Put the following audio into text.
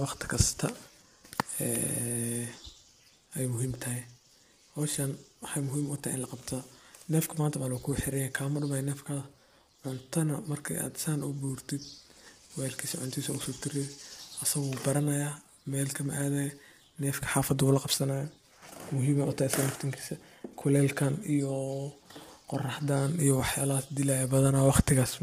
waqti kasta e ay mujim tahay hwoshan waxay muhim u tahay neefka manta daan wu kuxeran yahay makalumaay nefka cuntana marka saan u siso asagana wu baranaya nefka xafada laqabsanaya muhim ay utahay kuleylka iyo qoraxda waxayalaha dilaya waqtigas